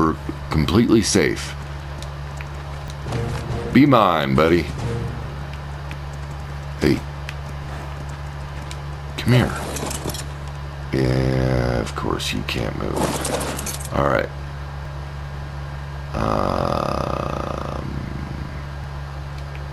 We're completely safe. Be mine, buddy. Hey. Come here. Yeah, of course you can't move. All right. Um,